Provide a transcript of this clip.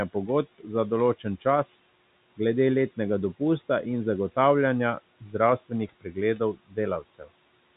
pogodb za določen čas, glede letnega dopusta in zagotavljanja zdravstvenih pregledov delavcem.